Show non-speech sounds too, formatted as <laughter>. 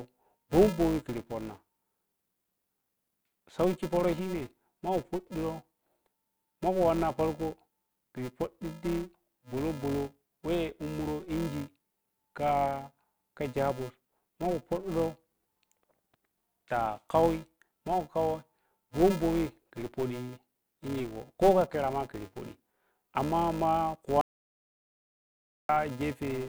bom-bomi kur ponna sauki porai shine maku wanna farko kur foddo bolo-bolo weh ummuro inji ka ka jabo makufoddirow <noise> ta kawi, maku mawwo bom-bomiti fodi digego ko makirama kirfodi amma maku gefe.